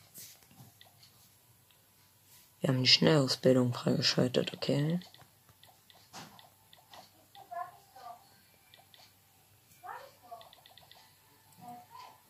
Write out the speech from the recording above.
Wir haben die Schnellausbildung freigeschaltet, okay.